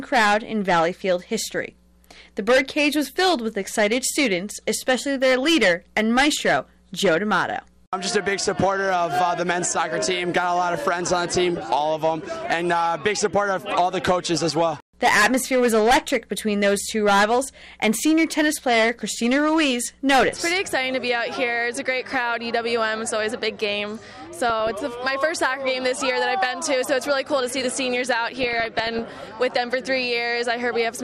crowd in Valley Field history. The birdcage was filled with excited students, especially their leader and maestro, Joe D'Amato. I'm just a big supporter of uh, the men's soccer team. Got a lot of friends on the team, all of them, and uh, big supporter of all the coaches as well. The atmosphere was electric between those two rivals, and senior tennis player Christina Ruiz noticed. It's pretty exciting to be out here. It's a great crowd. UWM is always a big game. So it's the, my first soccer game this year that I've been to, so it's really cool to see the seniors out here. I've been with them for three years. I heard we have some